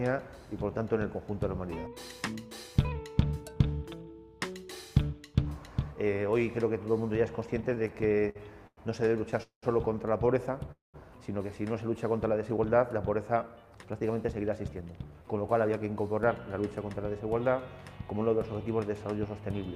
y, por lo tanto, en el conjunto de la humanidad. Eh, hoy creo que todo el mundo ya es consciente de que no se debe luchar solo contra la pobreza, sino que si no se lucha contra la desigualdad, la pobreza prácticamente seguirá existiendo, con lo cual había que incorporar la lucha contra la desigualdad como uno de los objetivos de desarrollo sostenible.